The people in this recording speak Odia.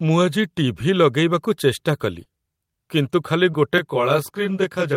ମୁଁ ଆଜି ଟି.ଭି. ଲଗେଇବାକୁ ଚେଷ୍ଟା କଲି କିନ୍ତୁ ଖାଲି ଗୋଟେ କଳା ସ୍କ୍ରିନ୍ ଦେଖାଯାଉଚି ।